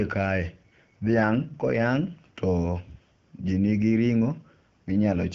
kae. Dhiang' koyang' to jinigi ring'o minyalo